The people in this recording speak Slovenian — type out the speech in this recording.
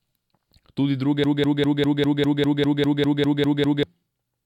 Tudi druge